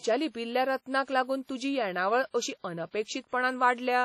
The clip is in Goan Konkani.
लिपील्ल्या रत्नांक लागून तुजी येणावळ अशी अनपेक्षीतपणान वाडल्या?